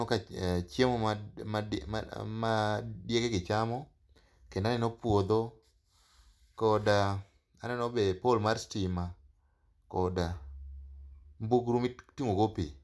ka chiemo ma diege gi chamo kendo aneno puodho, koda, aneno be poll mar stima kod mbugru mituomo go pii